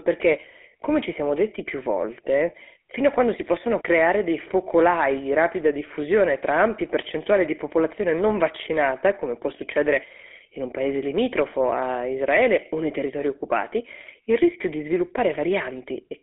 perché come ci siamo detti più volte, fino a quando si possono creare dei focolai di rapida diffusione tra ampi percentuali di popolazione non vaccinata, come può succedere in un paese limitrofo a Israele o nei territori occupati, il rischio di sviluppare varianti e